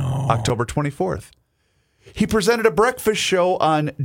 no. October 24th. He presented a breakfast show on